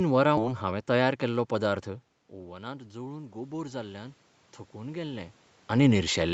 वरां लागून हांवें तयार केल्लो पदार्थ ओव्हनांत जळून गोबोर जाल्ल्यान थकून गेल्लें आनी निरशेल्लेंय